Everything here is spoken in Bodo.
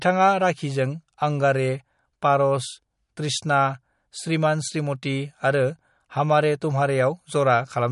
"बिथाङा राखीजों अंगारे, पारस, तृष्णा, श्रीमान श्रीमती आरो हमारे तुम्हारेआव जरा